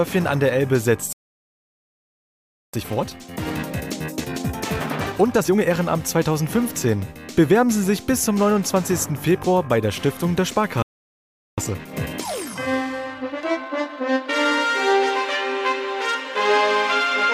Dörfchen an der Elbe setzt sich fort. Und das junge Ehrenamt 2015. Bewerben Sie sich bis zum 29. Februar bei der Stiftung der Sparkasse.